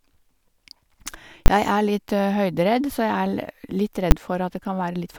Jeg er litt høyderedd, så jeg er le litt rett for at det kan være litt